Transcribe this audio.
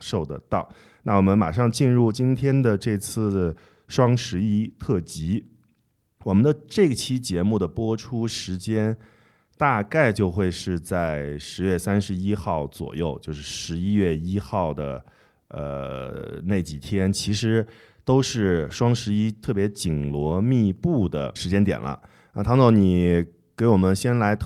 受得到。那我们马上进入今天的这次双十一特辑。我们的这期节目的播出时间大概就会是在十月三十一号左右，就是十一月一号的呃那几天，其实都是双十一特别紧锣密布的时间点了。啊，唐总，你给我们先来推